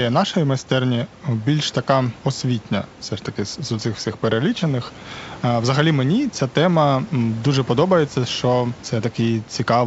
нашої майстерні більш така освітня, все ж таки, з цих всіх перелічених. Е, взагалі, мені ця тема дуже подобається, що це такий цікавий